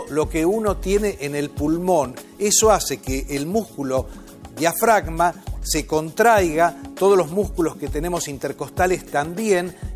lo que uno tiene en el pulmón. Eso hace que el músculo diafragma se contraiga, todos los músculos que tenemos intercostales también